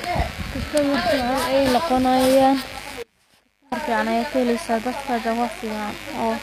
ayaa yelaneysa, fiican ayaa kaheleysa dadka hada wax fican oo